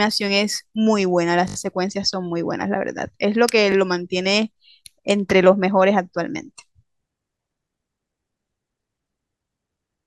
animación es muy buena, las secuencias son muy buenas, la verdad. Es lo que lo mantiene entre los mejores actualmente.